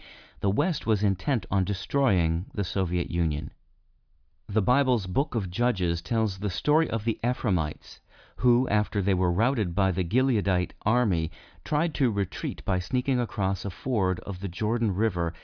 the West was intent on destroying the Soviet Union. The Bible's Book of Judges tells the story of the Ephraimites who, after they were routed by the Gileadite army, tried to retreat by sneaking across a ford of the Jordan River